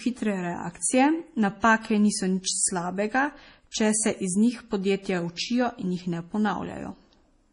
hitre reakcije, napake niso nič slabega, če se iz njih podjetja učijo in jih ne ponavljajo.